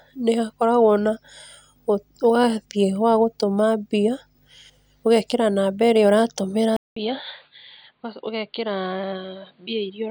nĩ hakoragwo na ũwathiĩ wa gũtũma mbia, ũgeekĩra namba ĩrĩa ũratũmĩra mbia, ũgacoka ũgeekĩra mbia iria